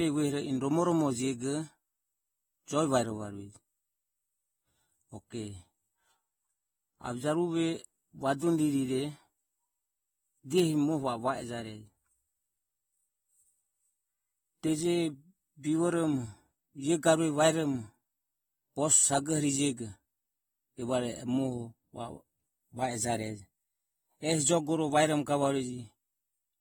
vuehoroho gavarueje eni romoromoro jego joe vae rovarueje ok ave jaruvo vadune ririre dehi muoho va e vaejarejo. Deje bivoromo ie garue vaeromo boso sagohorijego evare e muoho vae ejarejo ehesi jogoroho vaerovoromo gavarueje